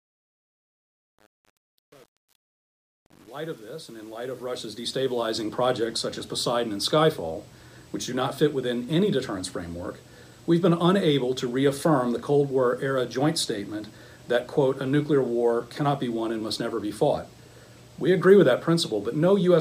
predecessors, as well as past U.S. presidents. In light of this, and in light of Russia's destabilizing projects such as Poseidon and Skyfall, which do not fit within any deterrence framework, we've been unable to reaffirm the Cold War era joint statement that, quote, a nuclear war cannot be won and must never be fought. We agree with that principle, but no U.S.